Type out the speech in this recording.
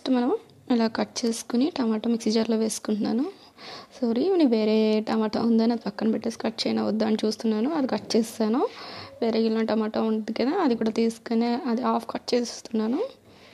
మనం ఇలా కట్ చేసుకుని టమాటా మిక్సీ జార్లో వేసుకుంటున్నాను సారీ నేను వేరే టమాటా ఉందని అది పక్కన పెట్టేసి కట్ వద్దా అని చూస్తున్నాను అది కట్ చేస్తాను పెరిగిన టమాటా ఉంటుంది కదా అది కూడా తీసుకునే అది హాఫ్ కట్ చేస్తున్నాను